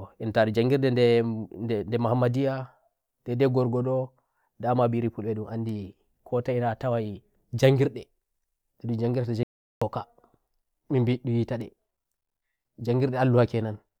entare njangirde ndemuhammadiyyadaidai gorgododama biri fulbe ndun andi kota inaa tawai njagirde tokandu witadenjangirde alluwahi